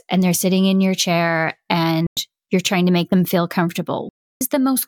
and they're sitting in your chair and you're trying to make them feel comfortable, is the most